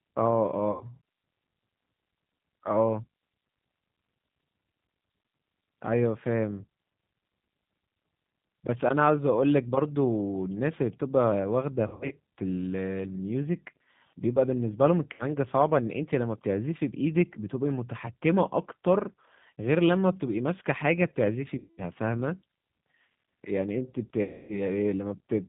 اه اه اه ايوه فاهم بس انا عاوز اقول لك برضو الناس اللي بتبقى واخده هوايه ال- الميوزك بيبقى بالنسبه لهم الكمانجه صعبه ان انت لما بتعزفي بايدك بتبقي متحكمه اكتر غير لما بتبقي ماسكه حاجه بتعزفي فاهمه؟ يعني انت بت... يعني لما بت...